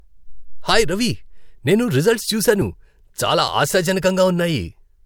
Hi Ravi, నేను results చూశాను, చాలా ఆశాజనకంగా ఉన్నాయి.